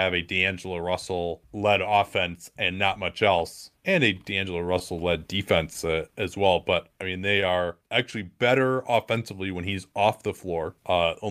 a D'Angelo Russell led offense and not much else and a D'Angelo Russell led defense uh, as well. But I mean, they are actually better offensively when he's off the floor. Uh,